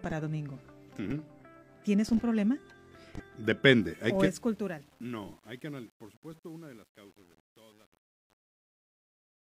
para domingo. ¿Tienes un problema? Depende. Hay ¿O es cultural? No, hay que analizar. Por supuesto, una de las causas de todas las adicciones es la cultura. Sí. La